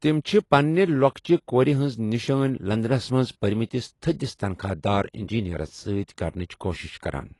تِم چھِ پنِنہِ لۄکچہِ کورِ ہٕنٛز نِشٲنہِ لندنس منٛز پرِمٕتِس تھدِس تنخواہدار انجینرس سۭتۍ كرنٕچہِ كوٗشِش كران ۔